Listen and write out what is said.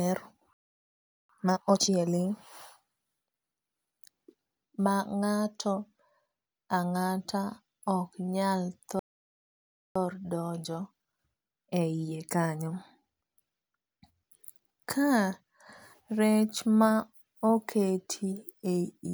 ma ochieli ma ng'ato ang'ata ok nyal thor donjo e yie kanyo. Ka rech ma oketi e yi